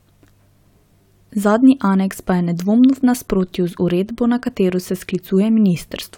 Zadnji aneks pa je nedvomno v nasprotju z uredbo na katero se sklicuje ministrstvo.